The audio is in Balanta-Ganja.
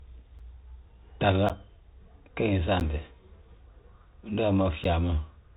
ghala, gee gi insaanti, ndu uyaa mo fjaa ma,